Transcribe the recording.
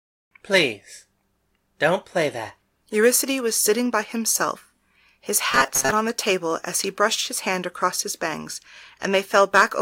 Please, don't play that. Eurydice was sitting by himself. His hat sat on the table as he brushed his hand across his bangs, and they fell back